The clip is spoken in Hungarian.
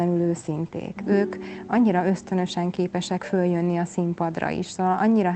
őszinték. Ők annyira ösztönösen képesek följönni a színpadra is, szóval annyira